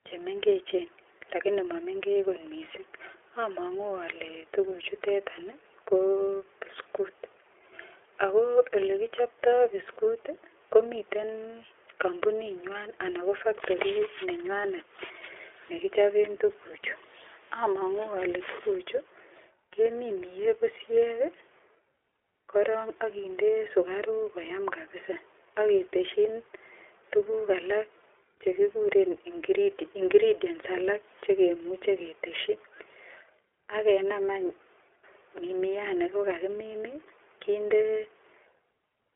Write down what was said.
chemengechen lakini mamengechenbkot mising amangu ale tugukuchuton ko biskut akoyelekichoptoi biskut komiten kampunit nywan anan ko factorit nenywan nekichopen tuguk chuton amangu ale tuguk Chu keminie bushek korong akinde sikaruk koyam kabisa ageteshinbtuguk alak chekikuren ingredients alak chememuche keteshin akenam mianiton nikakimimin